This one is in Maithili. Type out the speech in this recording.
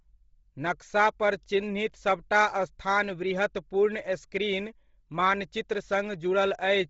नक्शा पर चिह्नित सभटा स्थान वृहत पूर्ण स्क्रीन मानचित्र सङ्ग जुड़ल अछि।